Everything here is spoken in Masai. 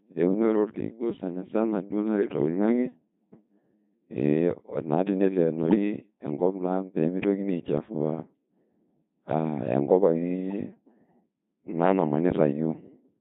eunore oo ilkeek naret duo sani sana naret olaingang'e ee tenelenori enkop pee aishafua enkop akeyieyie namanita iyiiok.